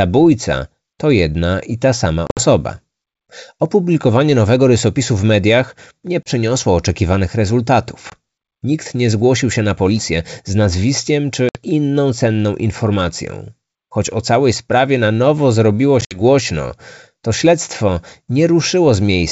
zabójca to jedna i ta sama osoba. Opublikowanie nowego rysopisu w mediach nie przyniosło oczekiwanych rezultatów. Nikt nie zgłosił się na policję z nazwiskiem czy inną cenną informacją. Choć o całej sprawie na nowo zrobiło się głośno, to śledztwo nie ruszyło z miejsca.